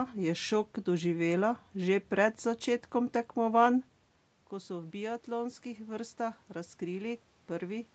je šok doživela že pred začetkom tekmovanj, ko so v biatlonskih vrstah razkrili prvi